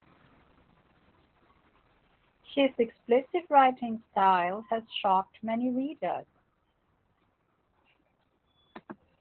His explicit writing style has shocked many readers.